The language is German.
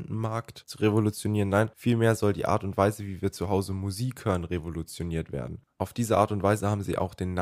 Assistentenmarkt zu revolutionieren, nein, vielmehr soll die Art und Weise, wie wir zu Hause Musik hören, revolutioniert werden. Auf diese Art und Weise haben sie auch den